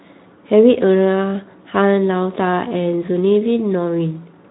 Hedwig Anuar Han Lao Da and Zainudin Nordin